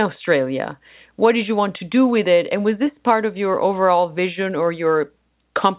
Australia? What did you want to do with it? And was this part of your overall vision or your